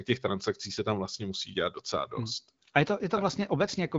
těch transakcí se tam vlastně musí dělat docela dost. A je to, je to vlastně obecně jako